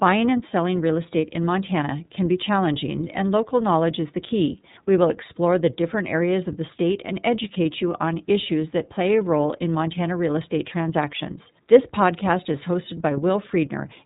Buying and selling real estate in Montana can be challenging, and local knowledge is the key. We will explore the different areas of the state and educate you on issues that play a role in Montana real estate transactions. This podcast is hosted by Will Friedner,